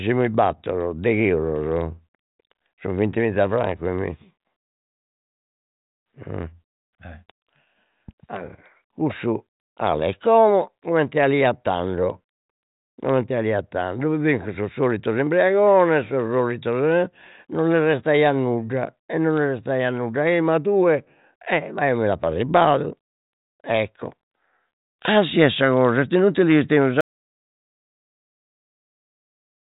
semus battor degh'euro sun vintimiza francos mi, e cussu 'alet como coment''aliat tando, coment''aliat tando, sos solitos imbreagones, sos solitos e e non lis restaiat nudda e non lis restaiat nudda, e ma tue e ma eo mi l'apo arribbadu, ecco 'asi est sa cosa est inutile chi istemus, sa